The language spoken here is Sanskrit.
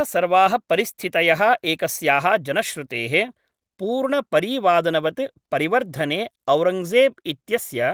सर्वाः परिस्थितयः एकस्याः जनश्रुतेः पूर्णपरीवादनवत् परिवर्धने औरङ्गजेब् इत्यस्य